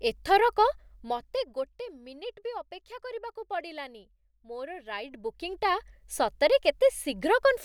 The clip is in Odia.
ଏଥରକ ମତେ ଗୋଟେ ମିନିଟ୍ ବି ଅପେକ୍ଷା କରିବାକୁ ପଡ଼ିଲାନି । ମୋର ରାଇଡ୍ ବୁକିଂଟା ସତରେ କେତେ ଶୀଘ୍ର